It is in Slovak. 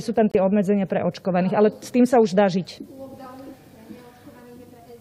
sú tam tie obmedzenia pre očkovaných, ale s tým sa už dá žiť.